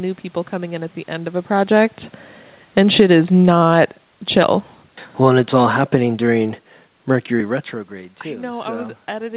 new people coming in at the end of a project. And shit is not chill. Well, and it's all happening during Mercury retrograde too. No, so. I was editing